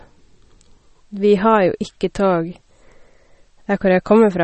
Vi har jo ikke tog der hvor jeg kommer fra.